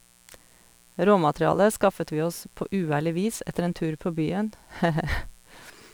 Råmaterialet skaffet vi oss på uærlig vis etter en tur på byen, he he.